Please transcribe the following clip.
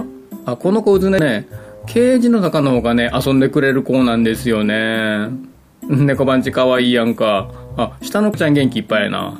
あこの子うずねねケージの中の方がね遊んでくれる子なんですよね猫パンチかわいいやんかあ下のちゃん元気いっぱいやな